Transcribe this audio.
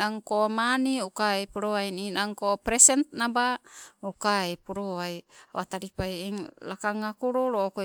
manii ninang present nabaa ukawai pollowai, awa talipai eng lakang akolo lokoi